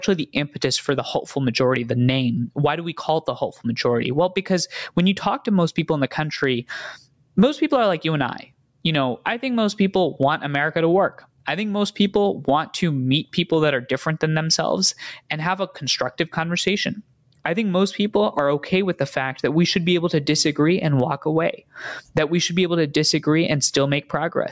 actually the impetus for the hopeful majority, the name. Why do we call it the hopeful majority? Well, because when you talk to most people in the country, most people are like you and I. You know, I think most people want America to work. I think most people want to meet people that are different than themselves and have a constructive conversation. I think most people are okay with the fact that we should be able to disagree and walk away, that we should be able to disagree and still make progress